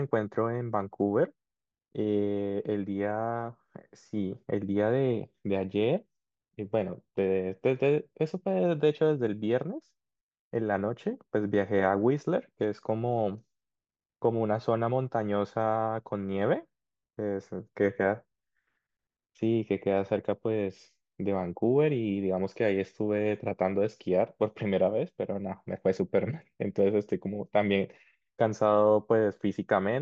encuentro en Vancouver, eh, el día, sí, el día de, de ayer, y bueno, de- desde- eso fue de hecho desde el viernes en la noche, pues viajé a Whistler, que es como, como una zona montañosa con nieve, que es- que queda Sí, que queda cerca pues de Vancouver y digamos que ahí estuve tratando de esquiar por primera vez, pero no, me fue súper mal. Entonces estoy como también cansado pues físicamente,